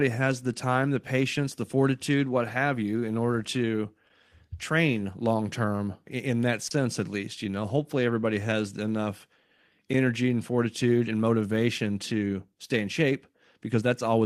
has the time, the patience, the fortitude, what have you, in order to train long term in that sense at least you know hopefully everybody has enough energy and fortitude and motivation to stay in shape because that's always